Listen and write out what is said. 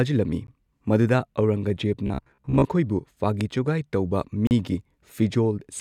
ꯐꯥꯖꯤꯜꯂꯝꯃꯤ, ꯃꯗꯨꯗ ꯑꯧꯔꯪꯒꯖꯦꯕꯅ ꯃꯈꯣꯢꯕꯨ ꯖꯨꯒꯥꯢ ꯇꯧꯕ ꯃꯤꯒꯤ ꯐꯤꯖꯣꯜ